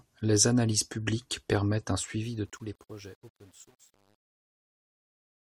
les analyses publiques permettent un suivi de tous les projets OpenSource référencés.